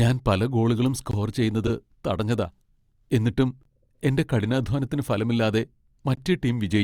ഞാൻ പല ഗോളുകളും സ്കോർ ചെയ്യുന്നത് തടഞ്ഞതാ ,എന്നിട്ടും, എന്റെ കഠിനാധ്വാനത്തിന് ഫലമില്ലാതെ മറ്റേ ടീം വിജയിച്ചു.